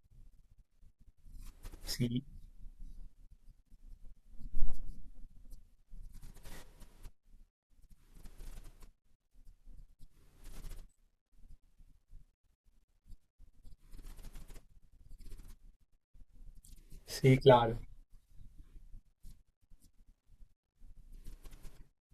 Sí, sí, claro.